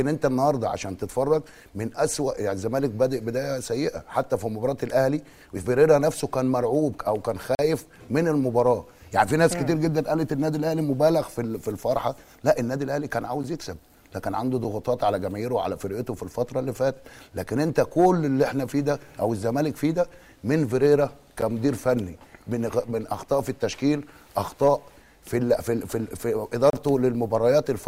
انت النهارده عشان تتفرج من اسوأ يعني الزمالك بادئ بدايه سيئه حتى في مباراه الاهلي فيريرا نفسه كان مرعوب او كان خايف من المباراه يعني في ناس كتير جدا قالت النادي الاهلي مبالغ في في الفرحه لا النادي الاهلي كان عاوز يكسب لكن عنده ضغوطات على جماهيره وعلى فرقته في الفتره اللي فاتت لكن انت كل اللي احنا فيه ده او الزمالك فيه ده من فيريرا كمدير فني من من اخطاء في التشكيل اخطاء في ال في ال في, ال في ادارته للمباريات الفتره